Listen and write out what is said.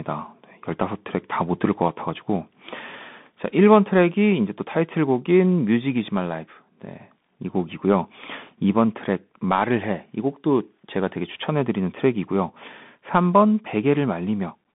15트랙 다 못 들을 것 같아가지고. 자, 1번 트랙이 이제 또 타이틀곡인 뮤직 이즈 마 라이브. 네. 이 곡이고요. 2번 트랙 말을 해. 이 곡도 제가 되게 추천해 드리는 트랙이고요. 3번 베개를 말리며까지